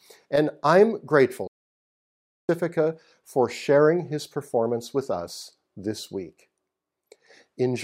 and I'm grateful Pacifica for sharing his performance with us this week. Enjoy